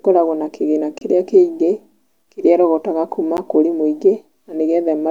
ĩkoragwo na kĩgĩna kĩrĩa kĩingi irogotaga kuma mũingĩ nĩgetha